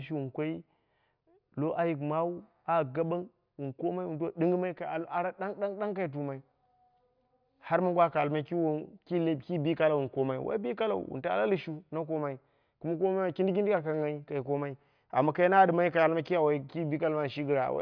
lushu wun koi lo ayik maawu, ah gɨbɨk wun komai wun do ɗingɨmai, aranging ɗang ɗang ɗang ɗang kai tummai har mongo aka almai ki bi kala wun komai woi bikalau, wun taa la lushu bo komai mi gwangnghai kindi kindi kai komai kai almai ku bikala mani shi gɨra woi